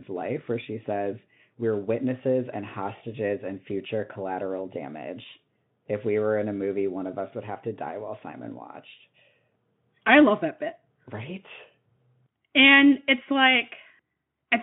life, where she says, We're witnesses and hostages and future collateral damage. If we were in a movie, one of us would have to die while Simon watched. I love that bit. Right? And it's like, I